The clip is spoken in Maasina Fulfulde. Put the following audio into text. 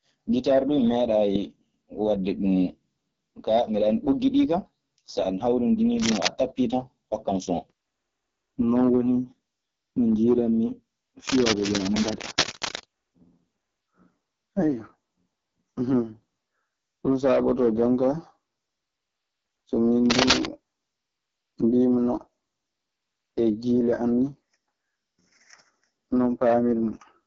Gitar duu mi meeɗaali wadde ɗum, kaa mi ɗe anndi ɓoggi kaa; so hawrindini a tappii hokkan son. Non woni no njiirammi fiyooɓe ɓee ana ngaɗa. Ayyo, ɗun saabotoo jonkaa so min duu mbiimi non. E jiile an ni non paamirmi.